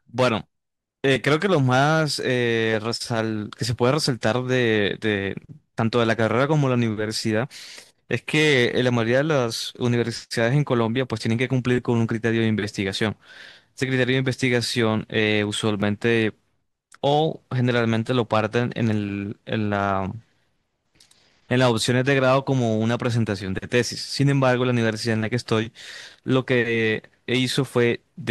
bueno. Eh, creo que lo más eh, resal- que se puede resaltar de, de tanto de la carrera como la universidad es que eh, la mayoría de las universidades en Colombia pues tienen que cumplir con un criterio de investigación. Ese criterio de investigación eh, usualmente o generalmente lo parten en el, en las opciones de grado como una presentación de tesis. Sin embargo, la universidad en la que estoy lo que eh, hizo fue